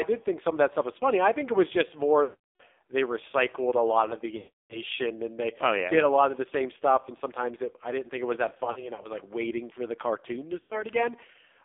did think some of that stuff was funny. I think it was just more they recycled a lot of the animation and they oh, yeah. did a lot of the same stuff and sometimes it, I didn't think it was that funny and I was like waiting for the cartoon to again.